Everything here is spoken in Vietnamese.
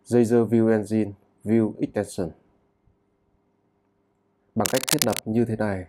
Jaeger View Engine View Extension bằng cách thiết lập như thế này